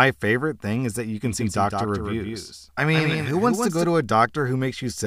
My favorite thing is that you can see doctor reviews. I mean, who wants to go to a doctor who makes you sit